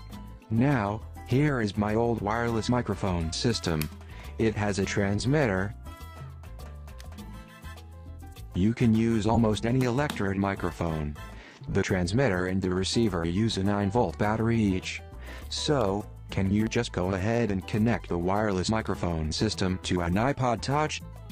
Now, here is my old wireless microphone system. It has a transmitter. You can use almost any electret microphone. The transmitter and the receiver use a 9 volt battery each. So, can you just go ahead and connect the wireless microphone system to an iPod Touch?